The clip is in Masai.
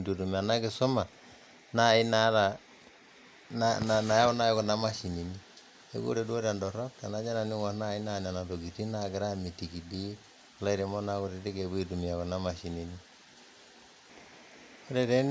etum ena inkisuma naaii nayau kuna imashinini ,neaku ore duo tendorop tanajo nanu aing'or naa nenia tukitin naagira aamitiki dei lairemok kutitik eepo aitumiyaa kuna mashinini, ore taa